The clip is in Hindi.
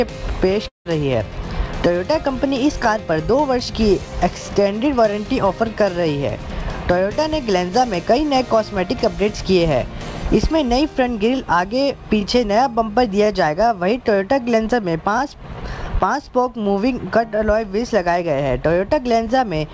के पेश रही है टोयोटा कंपनी इस कार पर दो वर्ष की एक्सटेंडेड वारंटी ऑफर कर रही है टोयोटा ने ग्लेंजा में कई नए कॉस्मेटिक अपडेट्स किए हैं इसमें नई फ्रंट ग्रिल आगे पीछे नया बम्पर दिया जाएगा वहीं टोयोटा ग्लेंसर में पाँच पाँच spoke moving cut alloy wheels लगाए गए हैं टोयोटा ग्लेंजा में